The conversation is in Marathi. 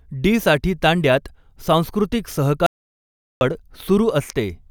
डी साठी तांड्यात सांस्कृतीक सहकाराची धडपड सुरू असते.